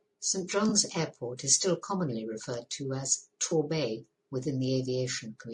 Saint John's Airport is still commonly referred to as "Torbay" within the aviation